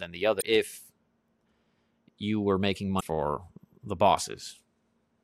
than the other if you were making money for the bosses